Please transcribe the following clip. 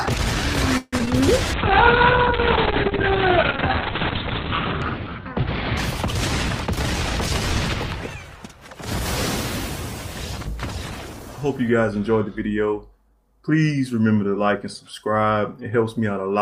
ah! hope you guys enjoyed the video. Please remember to like and subscribe. It helps me out a